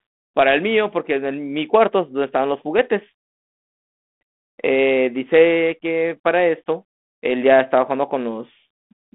para el mío, porque en el- mi cuarto es donde estaban los juguetes. Eh, dice que para esto, él ya estaba jugando con los...